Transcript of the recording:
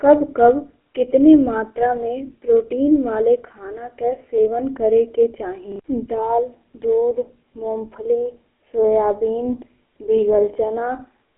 कब कब केतना मात्रा में प्रोटीन वाले खाना के सेवन करे के चाही। दाल, दूध, मूंगफली, सोयाबीन, भिगल चना